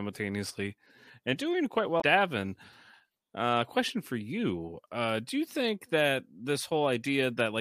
simultaneously, and doing quite well Davin, uh, question for you: uh, Do you think that this whole idea that,